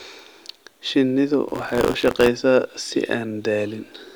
Shinnidu waxay u shaqeysaa si aan daalin.